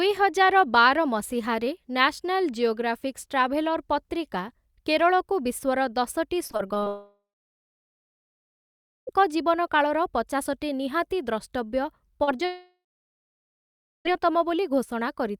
ଦୁଇହଜାର ବାର ମସିହାରେ 'ନ୍ୟାସ୍‌ନାଲ୍‌ ଜିଓଗ୍ରାଫିକ୍‌ସ୍ ଟ୍ରାଭେଲର୍‌' ପତ୍ରିକା କେରଳକୁ ବିଶ୍ୱର ଦଶଟି ସ୍ଵର୍ଗ ଜୀବନକାଳର ପଚାଶଟି ନିହାତି ଦ୍ରଷ୍ଟବ୍ୟ ପର୍ଯ୍ୟଟନ ଅନ୍ୟତମ ବୋଲି ଘୋଷଣା